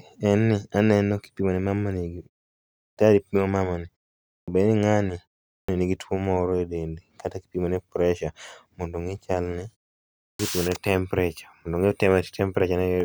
en ni aneno kipimone mamani, daktari pimo mamani, nyakabed ni ng'ani mamani nigi tuo moro e dende, kata kipimone pressure mondo ong'e chalne kipimone temperature mondo ong'e temperature